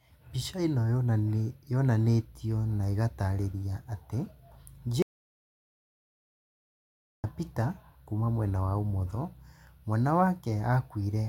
Mbica ĩno yonanĩtio na ĩgatarĩria atĩ Peter (kuuma mwena wake wa ũmotho) Mwana wake aakuire